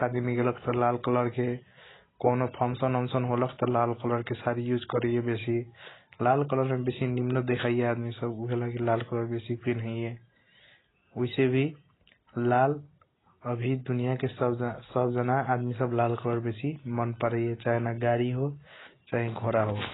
साधी मे गेलख त लाल कलर के कॉनो फंगक्शन ऑउनकटीऑन होलख त लाल कलर के उसए करिया सारी बेसी । लाल कलर मे बेसी निमनो देखाइया आदमी सब उहएलागी बेसी लाल कलर पेनाइहाया । ऑइसेव अवि लाल आवी दुनिया के सब जाना आदमी सब मानं पारैया चाहे गाड़ी हो चाहे गोंडा हो